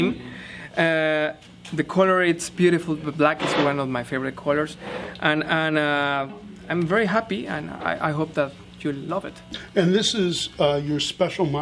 Uh, the color it's beautiful but black is one of my favorite colors and and uh, I'm very happy and I, I, hope that you love it. And this is uh, your special